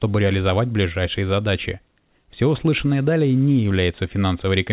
чтобы реализовать ближайшие задачи? Все услышанное далее не является финансовой